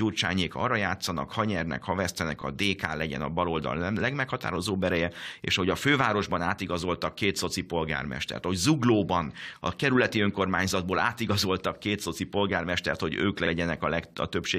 Gyurcsányék arra játszanak, ha nyernek, ha vesztenek, a DK legyen a baloldal legmeghatározóbb ereje, és hogy a fővárosban átigazoltak két szoci polgármestert, hogy Zuglóban a kerületi önkormányzatból átigazoltak két szoci polgármestert, hogy ők legyenek a, leg, a többségi